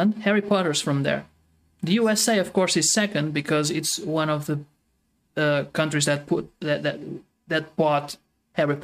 Harry Potter's from there. The USA, of course, is second because it's one of the uh, countries that put that that that bought Harry